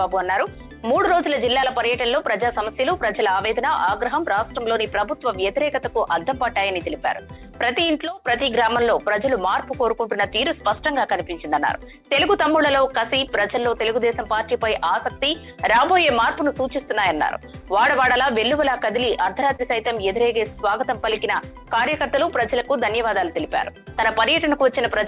అన్నారు మూడు రోజుల జిల్లాల పర్యటనలో ప్రజా సమస్యలు ప్రజల ఆవేదన ఆగ్రహం రాష్ట్రంలోని ప్రభుత్వ వ్యతిరేకతకు అద్దం పట్టాయని తెలిపారు ప్రతి ఇంట్లో ప్రతి గ్రామంలో ప్రజలు మార్పు కోరుకుంటున్న తీరు స్పష్టంగా కనిపించిందన్నారు తెలుగు తమ్ముళ్లలో కసి ప్రజల్లో తెలుగుదేశం పార్టీపై ఆసక్తి రాబోయే మార్పును సూచిస్తున్నాయన్నారు వాడవాడలా వెల్లువలా కదిలి అర్ధరాత్రి సైతం ఎదురేగే స్వాగతం పలికిన కార్యకర్తలు ప్రజలకు ధన్యవాదాలు తెలిపారు తన పర్యటనకు వచ్చిన